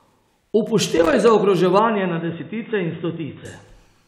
Upoštevaj zaokroževanje na desetice in stotice.